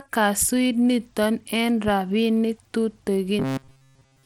kanzuit n ito eng' robinik tutegen